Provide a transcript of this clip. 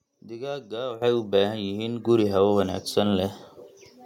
Digaagga waxay u baahan yihiin guri hawo wanaagsan leh.